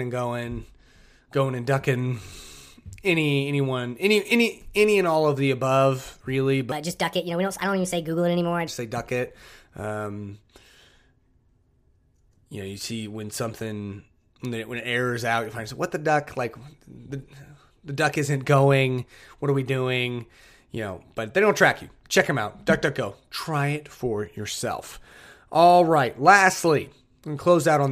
and going, going and ducking. Any anyone any any any and all of the above really, but just duck it. You know, we don't. I don't even say Google it anymore. I just say duck it. Um, you know, you see when something when it, when it errors out, you find what the duck like. The, the duck isn't going. What are we doing? you know, but they don't track you. Check them out. DuckDuckGo. Try it for yourself. All right. Lastly, and close out on